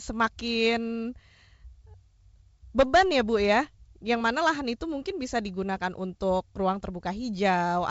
semakin beban ya Bu ya. Yang mana lahan itu mungkin bisa digunakan untuk ruang terbuka hijau